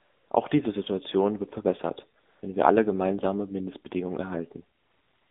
Auch diese Situation wird verbessert, wenn wir alle gemeinsame Mindestbedingungen erhalten.